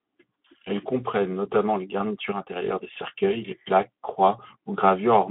Elles comprennent notamment les garnitures intérieures des cercueils, les plaques, croix ou gravures